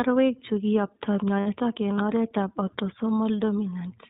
kasarwek chu kiyoptoi myonitok en oret ab autosomal dominant